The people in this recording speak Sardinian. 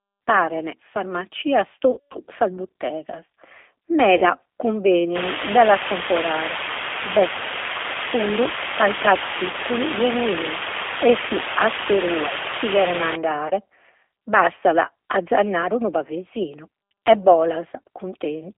parene farmacias totu sas buttegas. Meda cumbenin de las comporare, b'est calchi genuinu, e si atter'ue si cheren andare, bastat azzannare unu e bolas cuntentu,